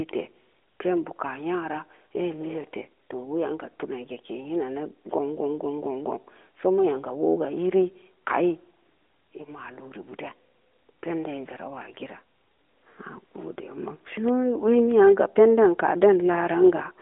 penbuka nya en-eliete to weyanga tunangeke nyina-na gong-gong-gong-gong-gong so mo'un nyam ga yiri, kai emaloribu den penden everawo giran nagode emomsiri inno wemiyanga penden kaden laranga